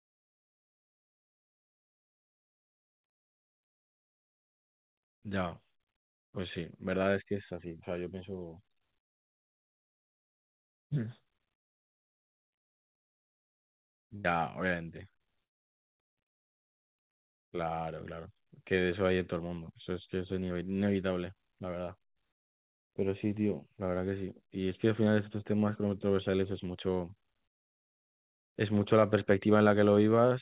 ya, pues sí, verdad es que es así. O sea, yo pienso... Mm. Ya, obviamente. Claro, claro. Que de eso hay en todo el mundo. Eso es que eso es inevi- inevitable, la verdad. Pero sí, tío, la verdad que sí. Y es que al final estos temas controversiales es mucho, es mucho la perspectiva en la que lo vivas,